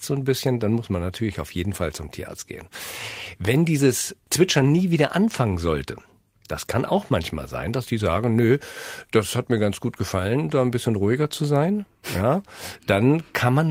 so ein bisschen, dann muss man natürlich auf jeden Fall zum Tierarzt gehen. Wenn dieses Zwitschern nie wieder anfangen sollte, das kann auch manchmal sein, dass die sagen, nö, das hat mir ganz gut gefallen, da ein bisschen ruhiger zu sein. Ja, dann kann man